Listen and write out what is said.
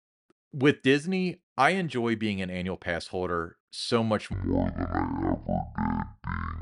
with Disney, I enjoy being an annual pass holder so much more than I ever did being